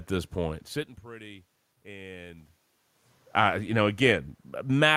this point? Sitting pretty, and uh, you know, again,